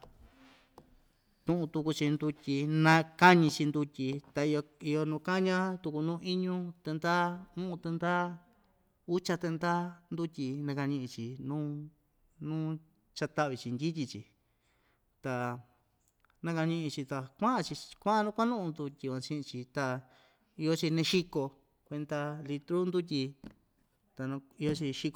tu'un tuku‑chi ndutyi nakañi‑chi ndutyi ta iyo iyo nukaña tuku nu iñu tɨnda u'un tɨnda ucha tɨnda ndutyi nakañi'i‑chi nuu nuu chata'vi‑chi ndyityi‑chi ta nakañi'i‑chi ta kua'an‑chi kua'an kuanu'u ndutyi van chi'in‑chi ta iyo‑chi naxiko kuenta litru ndutyi ta iyo‑chi xiko